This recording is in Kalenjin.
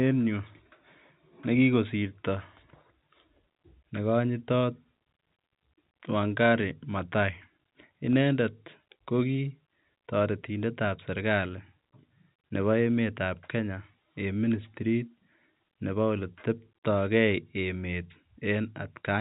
en yu nekikosirto negonyitot Wangai Maathai, inendet kogi toretindetab serkali nebo emetab Kenya en ministrit nebo oleteptogei emet en